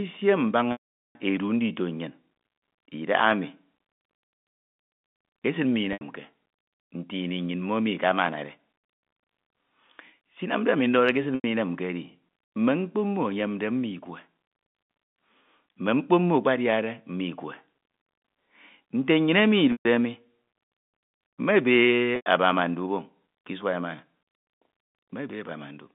ndisie mbaña edi ndito nnyin idahami esid mmo inemke nte ini nnyin mmomi ikamanade Nsinam ami ndokhode ke esid inemke uh mme mkpo emi mmo eyemde mmo ikwe mme mkpo mmo akpadiade mmo ikwe, nte nnyin emi idude emi mebe aba ma ndip ke isua emsna mmebe aba ma duo